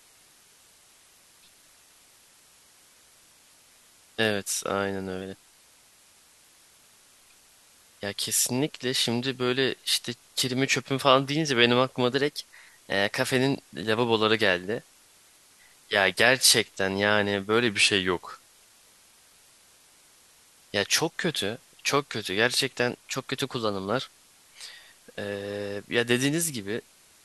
Evet, aynen öyle. Ya kesinlikle şimdi böyle işte kirimi çöpüm falan deyince benim aklıma direkt e, kafenin lavaboları geldi. Ya gerçekten yani böyle bir şey yok. Ya çok kötü, çok kötü. Gerçekten çok kötü kullanımlar. Ee, ya dediğiniz gibi